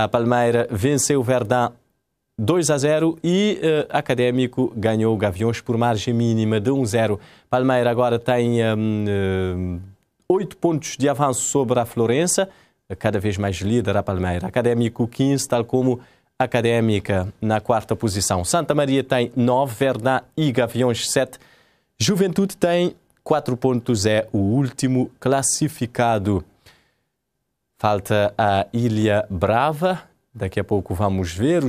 A Palmeira venceu o Verdão 2 a 0 e uh, Académico ganhou o Gaviões por margem mínima de 1-0. a Palmeira agora tem um, uh, 8 pontos de avanço sobre a Florença, cada vez mais líder a Palmeira. Académico 15, tal como Académica na quarta posição. Santa Maria tem 9, Verdã e Gaviões 7. Juventude tem 4 pontos, é o último classificado. Falta a Ilha Brava, Daqui a pouco vamos ver os